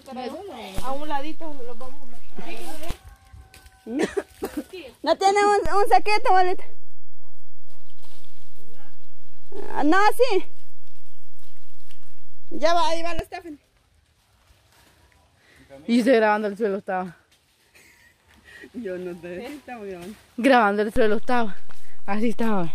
a ahí A un ladito los vamos a meter. No, tiene un, saquete, bolita. Ah, no, sí. Ya va, ahí va la Stephanie. Y se grabando el suelo estaba. Yo no te estaba grabando. Grabando el suelo estaba. Así estaba.